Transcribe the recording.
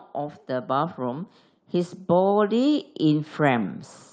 of the bathroom his body in